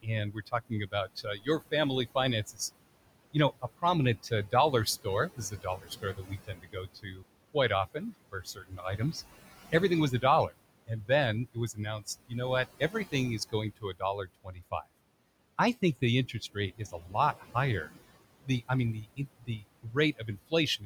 and we're talking about uh, your family finances. You know, a prominent uh, dollar store. This is a dollar store that we tend to go to quite often for certain items. Everything was a dollar, and then it was announced. You know what? Everything is going to a dollar twenty-five. I think the interest rate is a lot higher the I mean the the rate of inflation